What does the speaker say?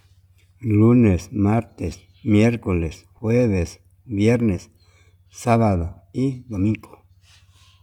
Lunes, martes, miercoles, jueves, viernes, sabado y domingo.